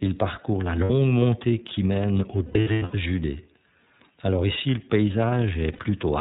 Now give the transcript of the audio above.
il parcourt la longue montée qui mène au désert de Judée. Alors ici, le paysage est plutôt